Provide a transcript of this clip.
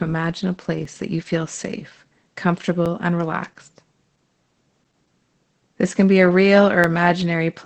imagine a place that you feel safe, comfortable, and relaxed. This can be a real or imaginary